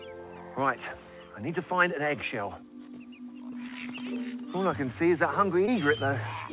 Right, I need to find an eggshell. All I can see is that hungry egret, though.